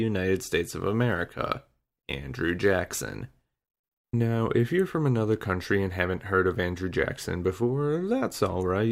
United States of America, Andrew Jackson. Now, if you're from another country and haven't heard of Andrew Jackson before, that's alright.